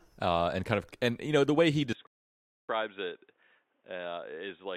Uh, and kind of and you know the way he describes it uh, is like